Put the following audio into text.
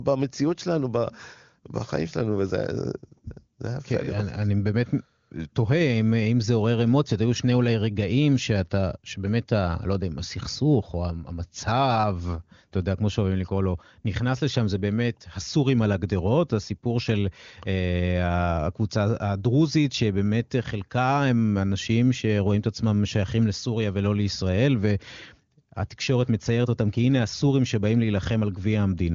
במציאות שלנו, בחיים שלנו, וזה היה כן, יפה. אני, באמת תוהה אם, זה עורר אמוציות, היו שני אולי רגעים שאתה, שבאמת, לא יודע אם הסכסוך או המצב, אתה יודע, כמו שאוהבים לקרוא לו, נכנס לשם, זה באמת הסורים על הגדרות, הסיפור של אה, הקבוצה הדרוזית, שבאמת חלקה הם אנשים שרואים את עצמם שייכים לסוריה ולא לישראל, התקשורת מציירת אותם כי הנה הסורים שבאים להילחם על גביע המדינה,